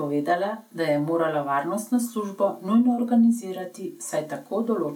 povedala, da je morala varnostno službo nujno organizirati, saj tako določa